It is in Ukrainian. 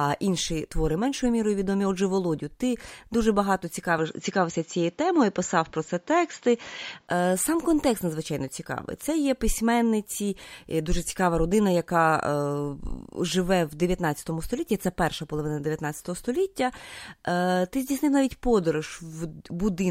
а інші твори меншою мірою відомі. Отже, Володю, ти дуже багато цікавиш, цікавився цією темою, писав про це тексти. Е, сам контекст надзвичайно цікавий. Це є письменниці, е, дуже цікава родина, яка е, живе в 19 столітті. Це перша половина 19 століття. Ти здійснив навіть подорож в будинок